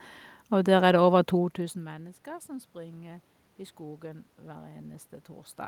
Og der er det over to tusen mennesker som springer i skogen hver eneste torsdag.